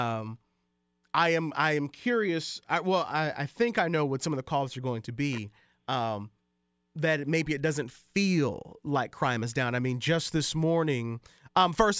um, I am I am curious. I, well, I, I think I know what some of the calls are going to be. Um, that maybe it doesn't feel like crime is down. I mean, just this morning, um, first